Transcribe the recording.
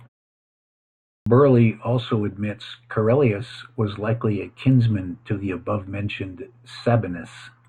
Birley also admits Caerellius was likely a kinsman to the above-mentioned Sabinus.